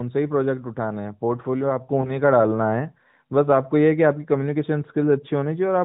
उनसे ही प्रोजेक्ट उठाने हैं पोर्टफोलियो आपको उन्हीं का डालना है बस आपको ये है कि आपकी कम्युनिकेशन स्किल्स अच्छी होनी चाहिए और